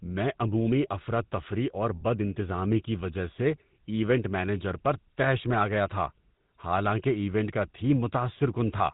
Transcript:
میں عمومی افراتفری اور بدانتظامی کی وجہ سے ایونٹ مینیجر پر طیش میں آ گیا تھا حالانکہ ایونٹ کا تھیم متاثر کن تھا۔